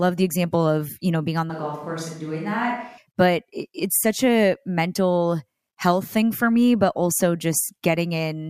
love the example of, you know, being on the golf course and doing that, but it's such a mental health thing for me, but also just getting in